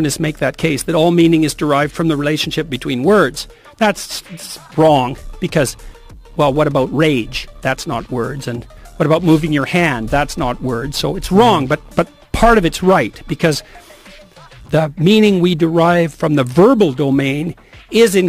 make that case that all meaning is derived from the relationship between words. That's wrong because, well, what about rage? That's not words. And what about moving your hand? That's not words. So it's wrong, but, but part of it's right because the meaning we derive from the verbal domain is